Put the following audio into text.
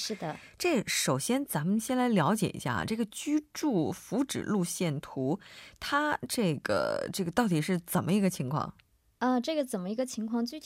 是的，这首先咱们先来了解一下啊，这个居住福祉路线图，它这个这个到底是怎么一个情况？呃，这个怎么一个情况？具